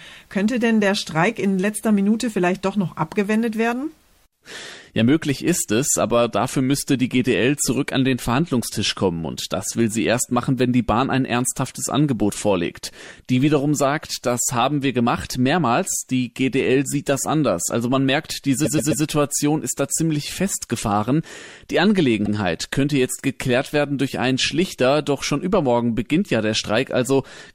Könnte denn der Streik in letzter Minute vielleicht doch noch abgewendet werden? Ja, möglich ist es, aber dafür müsste die GDL zurück an den Verhandlungstisch kommen und das will sie erst machen, wenn die Bahn ein ernsthaftes Angebot vorlegt. Die wiederum sagt, das haben wir gemacht, mehrmals, die GDL sieht das anders. Also man merkt, die Situation ist da ziemlich festgefahren. Die Angelegenheit könnte jetzt geklärt werden durch einen Schlichter, doch schon übermorgen beginnt ja der Streik, also